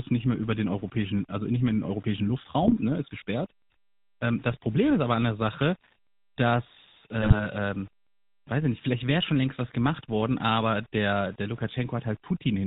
nicht mehr über den europäischen, also nicht mehr in den europäischen Luftraum, ne, ist gesperrt. Ähm, das Problem ist aber an der Sache, dass, äh, ähm, weiß ich nicht, vielleicht wäre schon längst was gemacht worden, aber der, der Lukaschenko hat halt Putin